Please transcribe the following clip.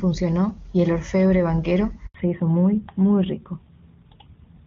funcionó y el orfebre-banquero se hizo muy, muy rico.